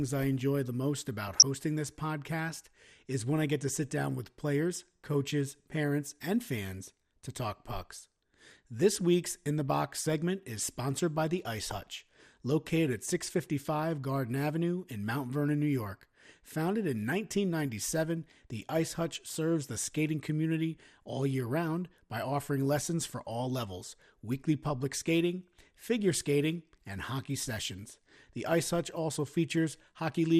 I enjoy the most about hosting this podcast is when I get to sit down with players, coaches, parents, and fans to talk pucks. This week's In the Box segment is sponsored by the Ice Hutch, located at 655 Garden Avenue in Mount Vernon, New York. Founded in 1997, the Ice Hutch serves the skating community all year round by offering lessons for all levels weekly public skating, figure skating, and hockey sessions. The Ice Hutch also features hockey leagues